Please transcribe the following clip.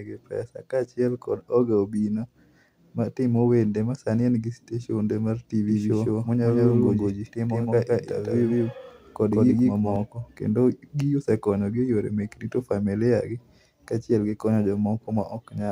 pesa kachiel gi Oga Obinna matimo wende masani en gi stechende ma TV show monyalo luongo jii timo interview kod gik mamoko. kendo gigi osekonyogi rito familia gi kod konyo jomoko maok nyal